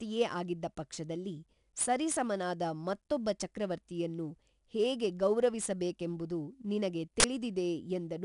ಆಗಿದ್ದ ಪಕ್ಷದಲ್ಲಿ ಸರಿಸಮನಾದ ಮತ್ತೊಬ್ಬ ಚಕ್ರವರ್ತಿಯನ್ನು ಹೇಗೆ ಗೌರವಿಸಬೇಕೆಂಬುದುನಿನಗೆ ತಿಳಿದಿದೆ ಎಂದನು